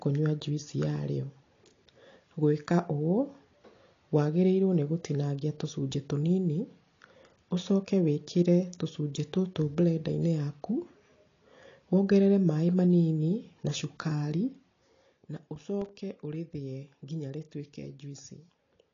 kũnyua njuici yarĩo. Gwĩka ũũ, wagĩrĩirwo nĩ gũtinangia tũcunjĩ tũnini, ũcoke wĩkĩre tũcunjĩ tũtũ blender -inĩ yaku, wongerere maaĩ manini na cukari na ũcoke ũrĩthĩe nginya rĩtuĩke njuici.